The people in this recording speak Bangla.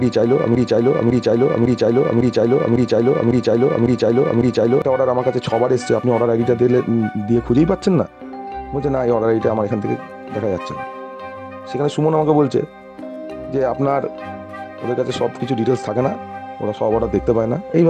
আইডি একটা অর্ডার আমার কাছে ছবার এসছে আপনি অর্ডার আইডিটা দিলে দিয়ে খুঁজেই পাচ্ছেন না বলছে না এই অর্ডার আইডিটা আমার এখান থেকে দেখা যাচ্ছে না সেখানে সুমন আমাকে বলছে যে আপনার ওদের কাছে সব কিছু ডিটেলস থাকে না ওরা সব অর্ডার দেখতে পায় না এইভাবে